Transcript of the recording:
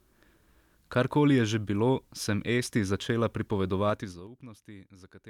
Kar koli je že bilo, sem Esti začela pripovedovati zaupnosti, za katere